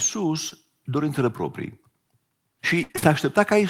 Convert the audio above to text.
Iisus dorințele proprii. Și s-a aștepta ca